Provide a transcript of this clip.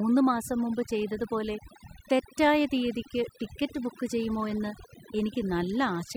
മൂന്ന് മാസം മുമ്പ് ചെയ്തതുപോലെ തെറ്റായ തീയതിക്ക് ടിക്കറ്റ് ബുക്ക് ചെയ്യുമോ എന്ന് എനിക്ക് നല്ല